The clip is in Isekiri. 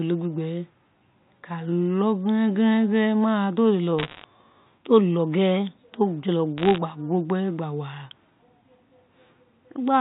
gbigbe mo ka lo ma ra do lo, do lo gerere ido jolo guo, gba guo gba wo ara, te